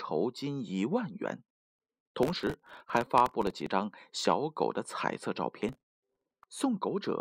酬金一万元。同时还发布了几张小狗的彩色照片，送狗者